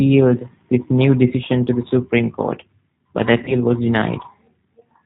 appealed this new decision to the Supreme Court, but the appeal was denied.